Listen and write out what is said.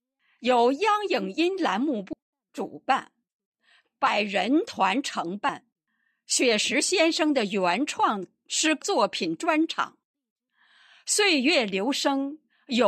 由央影音栏目部主办，百人团承办，雪石先生的原创诗歌作品专场——《岁月流声》，有